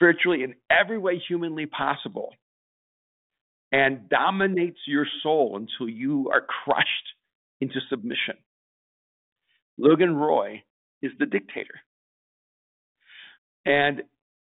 spiritually, in every way humanly possible, and dominates your soul until you are crushed into submission. Logan Roy is the dictator. And